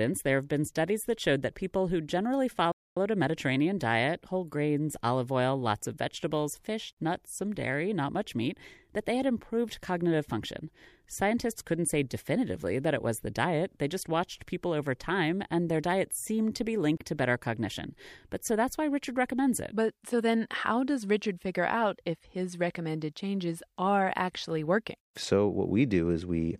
there have been studies that showed that people who generally followed a Mediterranean diet whole grains, olive oil, lots of vegetables, fish, nuts, some dairy, not much meat that they had improved cognitive function. Scientists couldn't say definitively that it was the diet, they just watched people over time, and their diet seemed to be linked to better cognition. But so that's why Richard recommends it. But so then, how does Richard figure out if his recommended changes are actually working? So, what we do is we